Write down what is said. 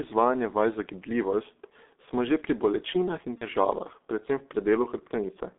neizvajanje vaj za gibljivost, smo že pri bolečinah in težavah, predvsem v predelu hrbtenice.